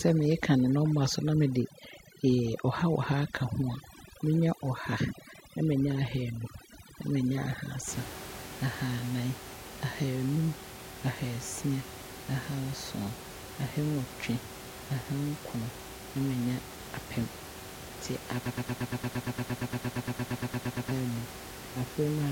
meekane nɔma na me de ɔha, ɔha aka ho a mɛnya ɔha, ahaanu, ahaasa, ahanan, ahanum, ahansia, ahanson, ahannwɔtwe, ahankron, apem. Nti ahanu, apem